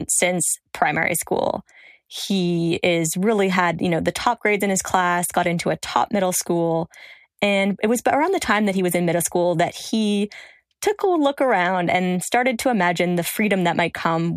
since primary school. He is really had, you know, the top grades in his class, got into a top middle school. And it was around the time that he was in middle school that he took a look around and started to imagine the freedom that might come